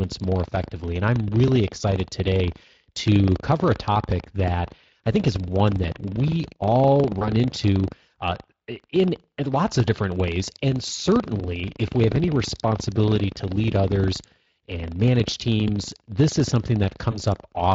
more effectively. And I'm really excited today to cover a topic that I think is one that we all run into. Uh, in lots of different ways. And certainly, if we have any responsibility to lead others and manage teams, this is something that comes up